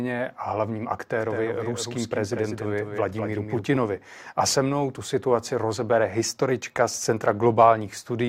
a hlavním aktérovi, ruským prezidentovi Vladimíru Putinovi. A se mnou tu situaci rozebere historička z Centra globálních studií